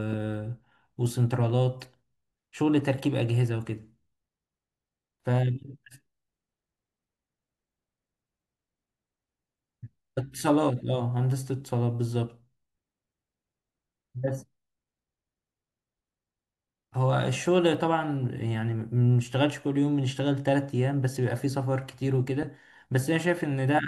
وسنترالات شغل تركيب اجهزة وكده فاتصالات اه هندسة اتصالات بالظبط بس هو الشغل طبعا يعني ما بنشتغلش كل يوم بنشتغل تلات أيام بس بيبقى فيه سفر كتير وكده بس أنا شايف إن ده